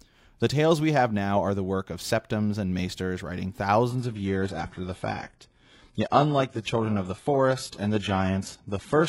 The tales we have now are the work of septons and maesters writing thousands of years after the fact. Yet, unlike the children of the forest and the giants, the first